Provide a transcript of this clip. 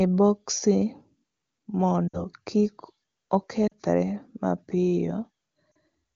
boksi mondo kik okethre mapiyo